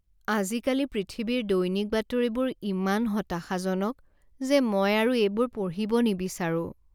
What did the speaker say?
আজিকালি পৃথিৱীৰ দৈনিক বাতৰিবোৰ ইমান হতাশাজনক যে মই আৰু এইবোৰ পঢ়িব নিবিচাৰোঁ।